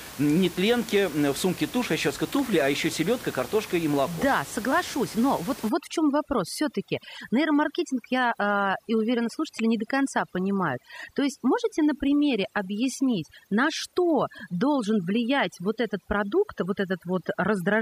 нетленке, в сумке тушь, а сейчас туфли, а еще селедка, картошка и молоко. Да, соглашусь. Но вот, вот в чем вопрос все-таки. Нейромаркетинг, я э, и уверена, слушатели не до конца понимают. То есть можете на примере объяснить, на что должен влиять вот этот продукт, вот этот вот раздражитель,